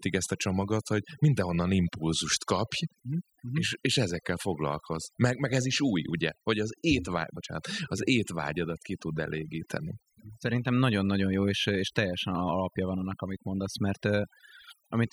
ezt a csomagot, hogy mindenhonnan impulzust kapj, mm-hmm. és, és ezekkel foglalkozz. Meg, meg ez is új, ugye, hogy az étvágy, bocsánat, az étvágyadat ki tud elégíteni. Szerintem nagyon-nagyon jó, és, és teljesen alapja van annak, amit mondasz, mert amit